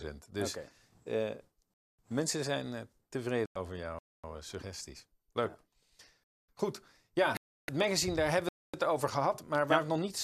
Dus eh, mensen zijn eh, tevreden over jouw suggesties. Leuk. Goed. Ja, het magazine, daar hebben we het over gehad. Maar waar we het nog niet